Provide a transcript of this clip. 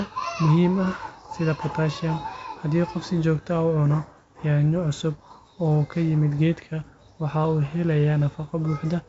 muhiim ah sida potassium. Haddii qof si joogto ah u cuno yaanyo cusub oo ka yimid geedka, waxa uu helayaa nafaqo buuxda